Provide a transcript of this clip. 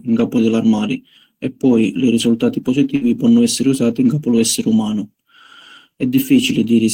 ncapu di l’armali e poi li risultati positivi ponnu essiri usati ncapu lu essiri umanu. È difficili diri